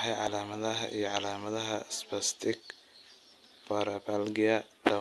maxay calaamadaha iyo calaamadaha Spastic paraplegia tawan?